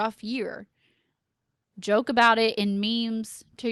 rough year. Joke about it in memes to